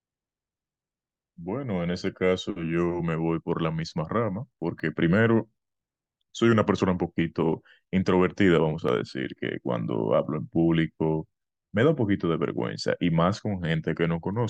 Bueno, en ese caso yo me voy por la misma rama, porque primero soy una persona un poquito introvertida, vamos a decir, que cuando hablo en público me da un poquito de vergüenza y más con gente que no conozco.